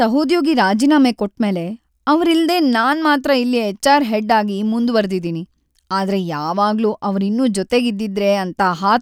ಸಹೋದ್ಯೋಗಿ ರಾಜೀನಾಮೆ ಕೊಟ್ಮೇಲೆ ಅವ್ರಿಲ್ದೇ ನಾನ್‌ ಮಾತ್ರ ಇಲ್ಲಿ ಎಚ್‌.ಆರ್.‌ ಹೆಡ್‌ಆಗಿ ಮುಂದ್ವರ್ದಿದೀನಿ, ಆದ್ರೆ ಯಾವಾಗ್ಲೂ ಅವ್ರಿನ್ನೂ ಜೊತೆಗಿದ್ದಿದ್ರೇ ಅಂತ